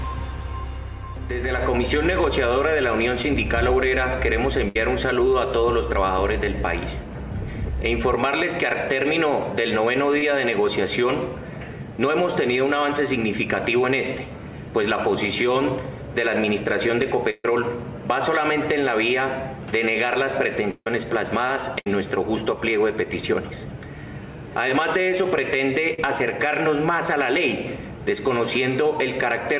Desde la Comisión Negociadora de la Unión Sindical Obrera queremos enviar un saludo a todos los trabajadores del país e informarles que al término del noveno día de negociación no hemos tenido un avance significativo en este, pues la posición de la Administración de Copetrol va solamente en la vía de negar las pretensiones plasmadas en nuestro justo pliego de peticiones. Además de eso, pretende acercarnos más a la ley, desconociendo el carácter